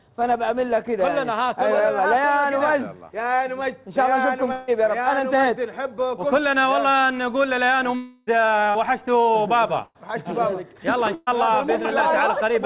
فانا بعمل لها كذا كلنا يعني. هاك ايوه يا مجد يا مجد ان شاء الله نشوفكم قريب يا رب انا انتهيت وكلنا والله نقول لليان آه، وحشتوا بابا وحشتوا بابا يلا ان شاء الله باذن الله تعالى قريبا